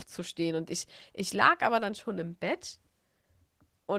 aufzustehen. Und ich, ich lag aber dann schon im Bett